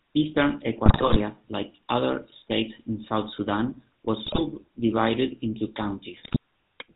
Eastern Equatoria, like other states in South Sudan, was sub-divided into counties.